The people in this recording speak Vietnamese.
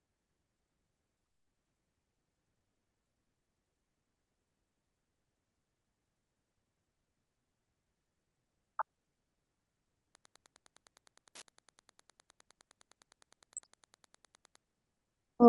Ừ,